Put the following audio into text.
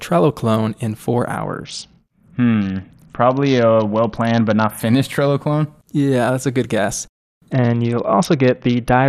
Trello clone in four hours? Hmm, probably a well planned but not finished Trello clone? Yeah, that's a good guess. And you'll also get the Diary